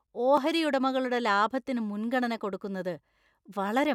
ഓഹരി ഉടമകളുടെ ലാഭത്തിന് മുൻഗണന കൊടുക്കുന്നത് വളരെ